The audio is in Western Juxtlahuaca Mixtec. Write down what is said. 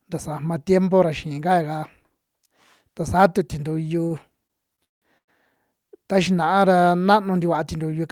nta sama tiempo ra xii kaya'ka ta saa tu tintuyu ta xinaa ra naanu tikua tintuyu